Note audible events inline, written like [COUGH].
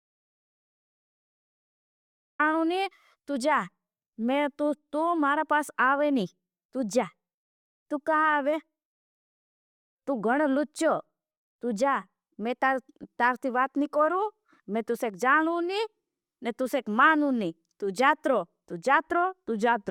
जानू नी तु जा। मैं तु [HESITATION] मारा पास आवे नी तु जा तु कहा आवे। तु गण लुच्चो तु जा मैं तार [HESITATION] ती वात नी करू मैं। तुसे जानू नी ने तुसे मानू नी। तु जात रो तु जात रो तु जात